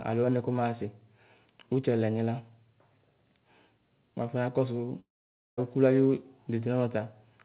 alo anɛ kɔmaɣa sɛ utsiɛlɛ miɛ la wafo na kɔsu ukulu ayu dedienɔnɔta